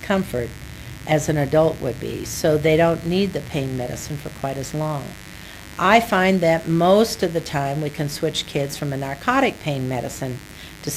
discomfort as an adult would be, so they don't need the pain medicine for quite as long. I find that most of the time we can switch kids from a narcotic pain medicine to